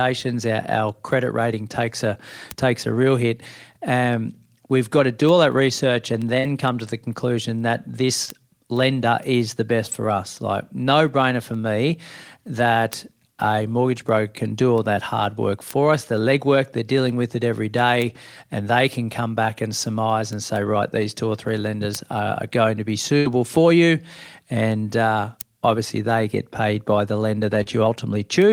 applications, our, our credit rating takes a takes a real hit. Um, we've got to do all that research and then come to the conclusion that this lender is the best for us. Like no brainer for me that a mortgage broker can do all that hard work for us, the legwork, they're dealing with it every day, and they can come back and surmise and say, right, these two or three lenders are, going to be suitable for you. And uh, obviously, they get paid by the lender that you ultimately choose,